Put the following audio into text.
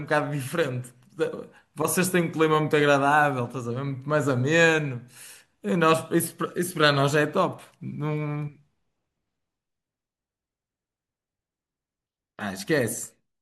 bocado diferente. Vocês têm um clima muito agradável, estás a ver? Muito mais ameno. E nós, isso, pra- isso para nós já é top. Não, ah, esquece.